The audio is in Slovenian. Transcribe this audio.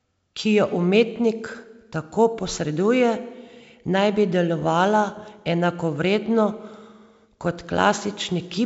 ki jo umetnik tako posreduje, naj bi delovala enakovredno kot klasični